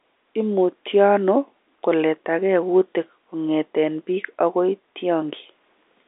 Imutyaanoo koletagei kutik kong'etee biik agoi tyang'ii.